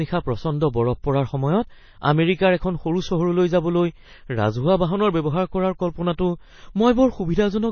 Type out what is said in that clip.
প্ৰচণ্ড বৰফ পৰাৰ সময়ত আমেৰিকাৰ এখন সৰু চহৰলৈ যাবলৈ ৰাজহুৱা বাহন ব্যৱহাৰ কৰাৰ কল্পনাটো মই বৰ সুবিধাজনক